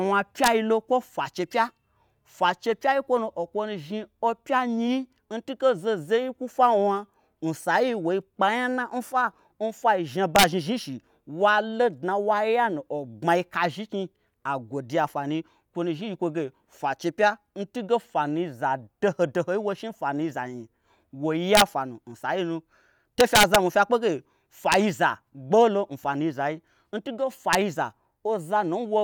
wna pyeilo kwo fwache pya fwache pyai nkwonu o kwonu zhni opya nyi ntunge zahozahoi kwu fwawna n sai n wo kpe anya na n fwa ofwi zhni aba zhnizhni shi walo dna waya nu ogbmai kazhi nknyi agwoduya n fwanui okwonu zhni yi yi kwo ge fwache pya. ntunge fwanuiza dohodohoi n wo fwa zhni fwanui za nu woi ya fwanu nsai nu to fya zamwi fya kpege fwayiza gbolo n fwanuizai ntunge fwayiza oza nu nwo